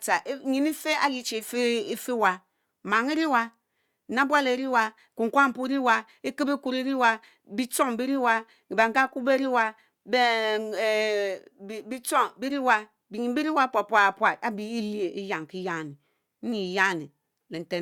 nyin efch ayre the fewa mang Eriwa; Enabuelle Ering Ekukna Exie lee mpurr Exiwa Ikep-Equorr Erina bitchong wising bengaku bee-riwa mhee ehh bitchong biriwa binyin birina pus pra pust abitie lieh Lyamkiyani lenten